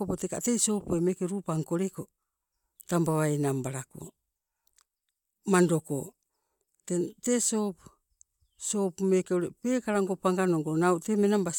okopo teka tei sopoi meeke luu pangko leko tambawa enang balako mandoko. Teng tee sop, sop meeke ule peekalango pangannoko nau tee menangbasi